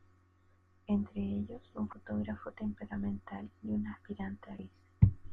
Entre ellos un fotógrafo temperamental y una aspirante a actriz.